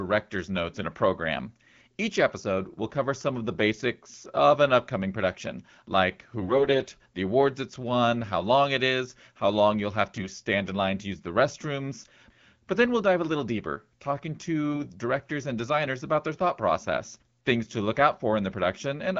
director's notes in a program. Each episode will cover some of the basics of an upcoming production, like who wrote it, the awards it's won, how long it is, how long you'll have to stand in line to use the restrooms. But then we'll dive a little deeper, talking to directors and designers about their thought process, things to look out for in the production, and